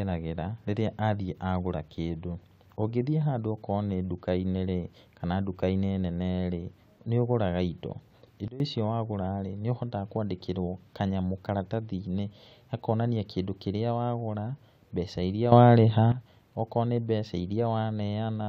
ageragíĩa ríĩĩa athiĩ agũra kĩndũ, ũngĩthiĩ handũ okorwo nĩ nduka-inĩ rĩ, kana nduka-inĩ nene rĩ, nĩ ũgũraga indo, indo icio wagũra rĩ, nĩ ũhotaga kwandĩkĩrwo kanyamũ karatathi-inĩ , hakonania kĩndũ kĩrĩa wagũra, mbeca iria warĩha, okorwo nĩ mbeca iria waneana